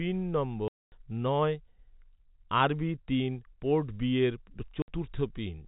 pin number নয়, আরবি তিন পোর্ট বি এর চতুর্থ পিন